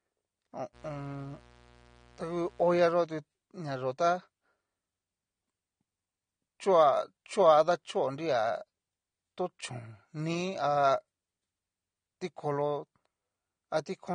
ho o on. tangu olla yó tu ña yó tá choa dachonri to chón ni a tikolo tikoni